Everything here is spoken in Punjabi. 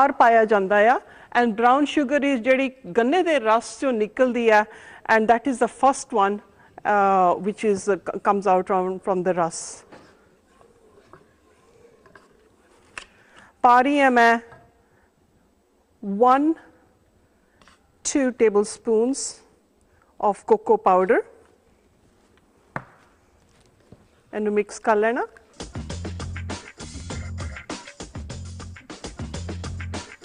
ਪਾਇਆ ਜਾਂਦਾ ਆ ਐਂਡ ਬ੍ਰਾਊਨ ਸ਼ੂਗਰ ਇਜ਼ ਜਿਹੜੀ ਗੰਨੇ ਦੇ ਰਸ ਚੋਂ ਨਿਕਲਦੀ ਆ and that is the first one which is comes uh, comes out from, ਰਸ the rus ਪਾ ਰਹੀ ਹਾਂ ਮੈਂ 1 2 tablespoons of cocoa powder ਇਹਨੂੰ ਮਿਕਸ ਕਰ ਲੈਣਾ